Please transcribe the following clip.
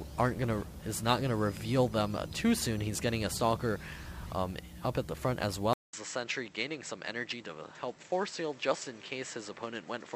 aren't gonna is not gonna reveal them uh, too soon. He's getting a stalker um, up at the front as well as the sentry gaining some energy to help force field just in case his opponent went for